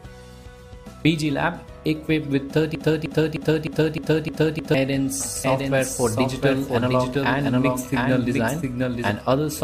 PG Lab equipped with 30 Cadence software for digital, analog and mixed signal design and other